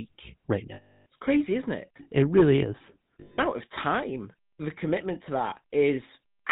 week right now. It's crazy, isn't it? It really is. amount of time, the commitment to that is